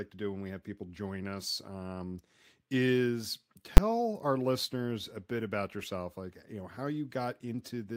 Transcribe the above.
like to do when we have people join us um, is tell our listeners a bit about yourself, like you know how you got into this